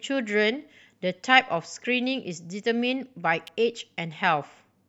children the type of screening is determined by age and health